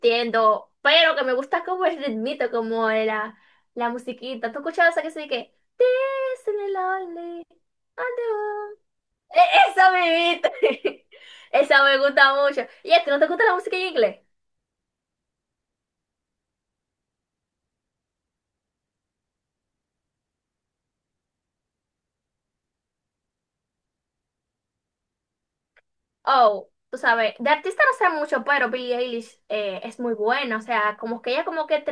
entiendo, pero que me gusta como el ritmito, como la, la musiquita. ¿Tú escuchabas esa que se dice que... This is lonely, I know"? E-, Esa mimita. Esa me gusta mucho. ¿Y es que no te gusta la música en inglés? Oh, tú sabes, de artista no sé mucho, pero Billie Eilish eh, es muy buena. O sea, como que ella como que